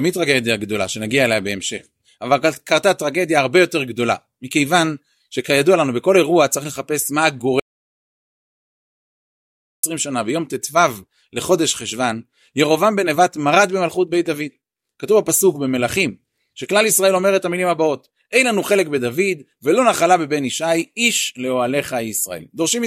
היא טרגדיה גדולה, שנגיע אליה בהמשך. אבל קרתה טרגדיה הרבה יותר גדולה, מכיוון שכידוע לנו בכל אירוע צריך לחפש מה הגורם שנה, ביום ט"ו לחודש חשוון, ירובעם בן נבט מרד במלכות בית דוד. כתוב בפסוק במלכים, שכלל ישראל אומר את המילים הבאות: אין לנו חלק בדוד, ולא נחלה בבן ישי, איש לאוהליך ישראל. דורשים